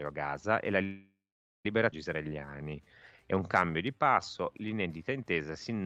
a Gaza e la liberazione israeliani. È un cambio di passo, l'inedita intesa si